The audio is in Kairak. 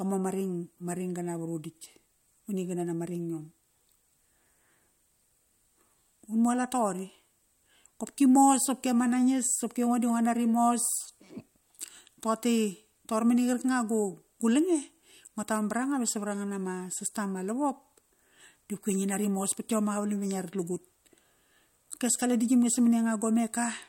mu ama ring, ma ring qana varunditk, unigana nama ring yom. Un mualat toqori. Qopki mos, qopki, ama nangis, qopki ngo di ngo nari mos. Toqote i, toqor mani qarkanga gu lange, ngo taman varanga va savarangan ama sasta ma lavop. Di qopki ve ngi nari mos vat iom ama qavalam i ngia rat lagut. Kias kale digamnge sarmani anga gorneka